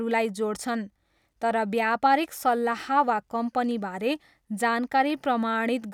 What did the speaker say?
जोड्छन् तर व्यापारिक सल्लाह वा कम्पनीबारे जानकारी प्रमाणित